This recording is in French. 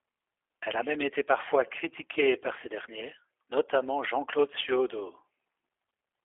Elle a même été parfois critiquée par ces derniers, notamment Jean-Claude Suaudeau.